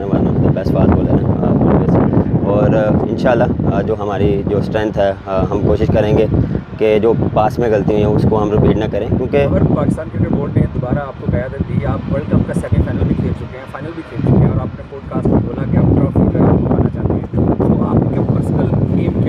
हैं one of the best fast bowler हैं और इन जो हमारी जो स्ट्रेंथ है हम कोशिश करेंगे कि जो पास में गलती हुई हैं उसको हम रिपीट ना करें क्योंकि अगर पाकिस्तान क्रिकेट बोर्ड ने दोबारा आपको कहा था दी आप वर्ल्ड कप का फाइनल भी खेल चुके हैं फाइनल भी खेल चुके हैं और आपने पॉडकास्ट में बोला कि आप ट्रॉफी का पाना चाहते हैं तो आपके पर्सनल एम क्या